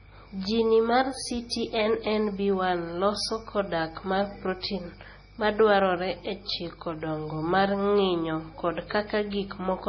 Jini mar CTNNB1 loso kodak mar protein madwarore e chiko dongo mar ng'injo kod kaka gik moko